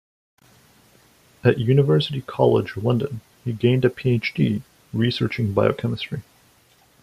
At University College, London, he gained a PhD, researching Biochemistry.